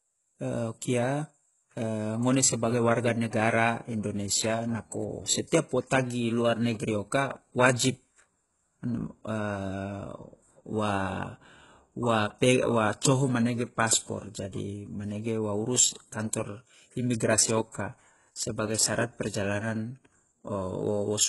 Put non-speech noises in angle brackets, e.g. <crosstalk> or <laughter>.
<hesitation> o kia <hesitation> ngone sebagai warga negara indonesia nako setiap wo tagi luar negeri oka wajib <hesitation> wa- wa- wa pe- wa coho manege pasport, jadi manege wa urus kantor imigrasi oka, sebagai syarat perjalanan <hesitation> wo- wo